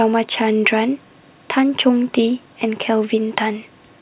Ramachandran Tan Chong Tee and Kelvin Tan